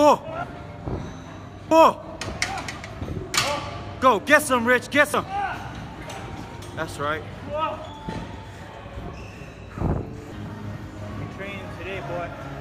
pull. Pull. Go, get some, Rich, get some. That's right. We training today, boy.